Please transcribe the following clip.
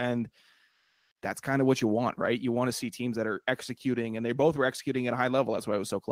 and that's kind of what you want, right? You want to see teams that are executing, and they both were executing at a high level. That's why it was so